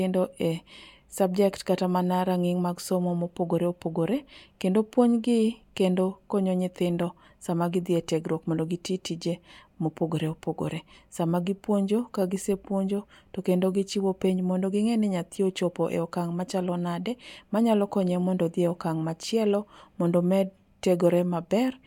e subject kata mana rang'iny mag somo mopogore opogore kendo puonjgi kendo konyo nyithindo sama gidhie tiegruok mondo gitii tije mopogore opogore. Sama gipuonjo, ka gisepuonjo, to kendo gichiwo penj mondo ging'eni nyathi ochopo e akang' machalo nade manyalo konye mondo odhie akang' machielo mondo omed tiegore maber